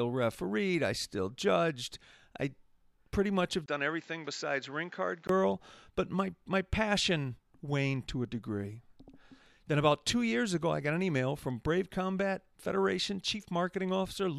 refereed. I still judged. I pretty much have done everything besides ring card girl, but my, my passion waned to a degree. Then about two years ago, I got an email from Brave Combat Federation Chief Marketing Officer